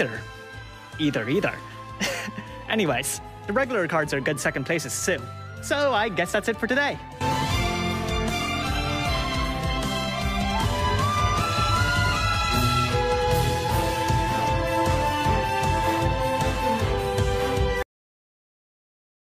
either. Either either. Anyways, the regular cards are good second places too. So I guess that's it for today.